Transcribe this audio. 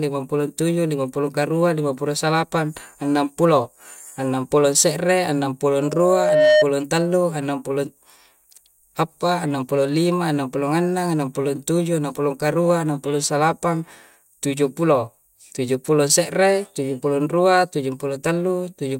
limang pulo tuju, limang pulo karua, limo pulo salapan, anam pulo. Enam pulo se're, enam pulo rua, enam pulo tallu, enam pulo appa, enam pulo lima enam pulo nganang, enam pulo ntuju, enam pulo karua, enam pulo salapang, tuju pulo. Tuju pulo se're, tuju pulo rua, tuju pulo tallu, tuju